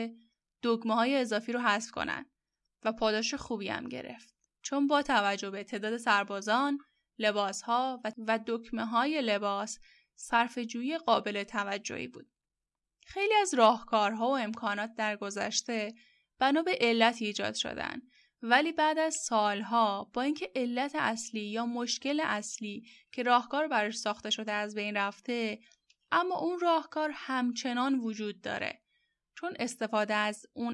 دگمه های اضافی رو حذف کنن و پاداش خوبی هم گرفت. چون با توجه به تعداد سربازان، لباس ها و دکمه های لباس صرف جوی قابل توجهی بود. خیلی از راهکارها و امکانات در گذشته بنا به علت ایجاد شدن ولی بعد از سالها با اینکه علت اصلی یا مشکل اصلی که راهکار براش ساخته شده از بین رفته اما اون راهکار همچنان وجود داره چون استفاده از اون